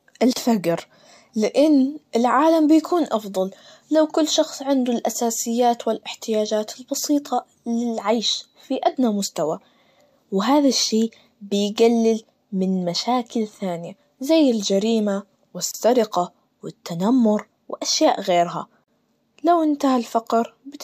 الفقر, لأن العالم بيكون أفضل, للو كل شخص عنده الأساسيات والإحتياجات البسيطة للعيش في أدنى مستوى, وهذا الشي بيجلل من مشاكل ثانية, زي الجريمة, والسرقة, والتنمر, وأشياء غيرها, لو انتهى الفقر,